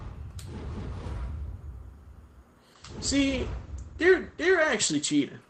See, they're they're actually cheating